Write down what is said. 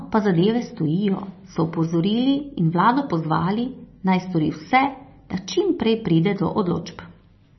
pa zadeve stojijo, so opozorili in vlado pozvali, naj stori vse, da čim prej pride do odločb.